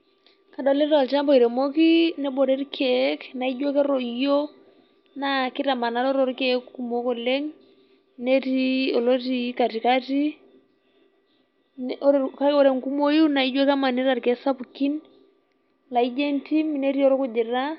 Kadolita olnchampa oiremoki nebore irkiek, naijio ketoyio naa keitamanaro tolkeek kumok oleng' netii olotii katikatii. Kake ore engumoii naijio kemanita irkiek sapukin laijio entimnetii orkujita